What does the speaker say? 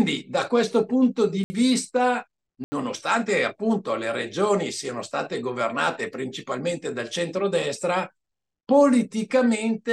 Quindi da questo punto di vista, nonostante appunto le regioni siano state governate principalmente dal centrodestra, politicamente